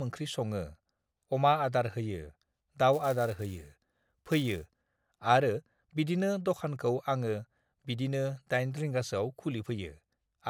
ओंख्रि सङो, म अमा आदार होयो, दाउ आदार होयो फैयो आरो बिदिनो दखानखौ आङो बिदिनो दाइन रिंगासोआव खुलिफैयो